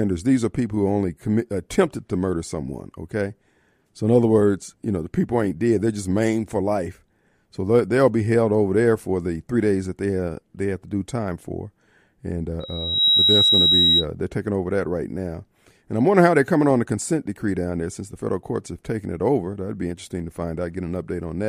offenders. These are people who only commit, attempted to murder someone, okay? So, in other words, you know, the people ain't dead, they're just maimed for life. So, they'll be held over there for the three days that they, uh, they have to do time for. And, uh, uh, but that's going to be, uh, they're taking over that right now. And I'm wondering how they're coming on the consent decree down there since the federal courts have taken it over. That'd be interesting to find out, get an update on